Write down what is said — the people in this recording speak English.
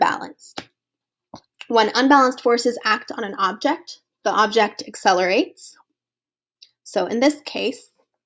unbalanced. When unbalanced forces act on an object, the object accelerates. So in this case,